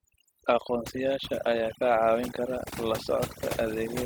Aqoonsiyaasha ayaa kaa caawin kara la socodka adeegyada